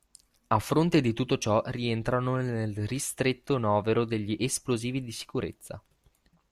A fronte di tutto ciò rientrano nel ristretto novero degli "esplosivi di sicurezza".